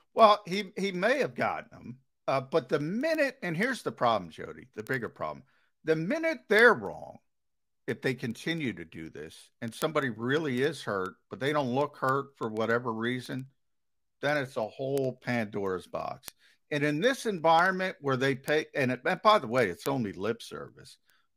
Well, he he may have gotten them, uh, but the minute, and here's the problem, Jody, the bigger problem: the minute they're wrong, if they continue to do this, and somebody really is hurt, but they don't look hurt for whatever reason, then it's a whole Pandora's box. And in this environment where they pay, and, it, and by the way, it's only lip service,